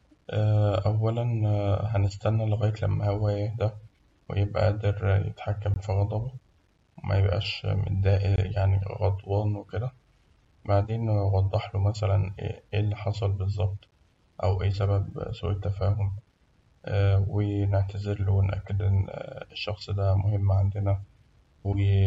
أولاً هنستنى لغاية ما هو يهدى ويبقى قادر يتحكم في غضبه ميبقاش متض- يعني غضبان وكده، بعدين أوضح له مثلاً اللي حصل بالظبط أو إيه سبب سوء التفاهم ونعتذر له ونأكد إن الشخص ده مهم عندنا